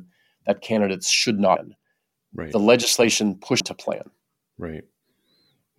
that candidates should not plan. Right. The legislation pushes to plan. Right.